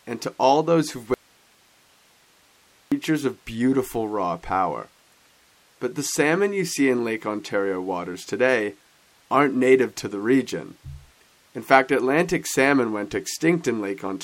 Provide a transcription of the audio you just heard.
and to all those who've creatures of beautiful raw power. But the salmon you see in Lake Ontario waters today aren't native to the region. In fact, Atlantic salmon went extinct in Lake